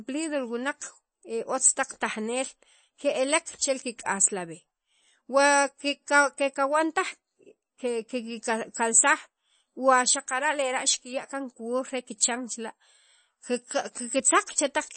cumplido li wunaq e otz taq tajneel ke'elek chel kik'as la' b'e' wa kekawan taj kikalsaj wa xaqara' lera' xikya' kaan kiwuuj re kichan chila' kitzaq chetaq